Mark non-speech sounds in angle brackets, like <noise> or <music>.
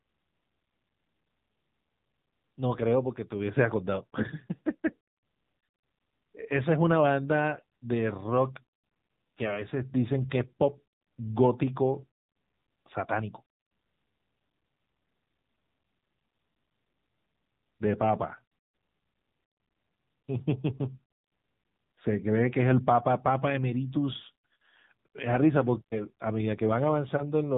No creo porque te hubiese acordado. <laughs> Esa es una banda de rock que a veces dicen que es pop gótico satánico, de papa. <laughs> Se cree que es el papa, papa emeritus. Me da risa porque a medida que van avanzando en